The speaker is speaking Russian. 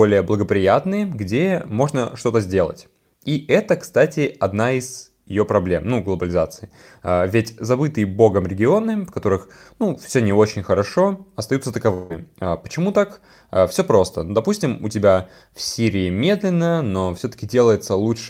более благоприятные, где можно что-то сделать. И это, кстати, одна из ее проблем, ну, глобализации. А, ведь забытые богом регионы, в которых, ну, все не очень хорошо, остаются таковыми. А, почему так? А, все просто. Ну, допустим, у тебя в Сирии медленно, но все-таки делается лучше.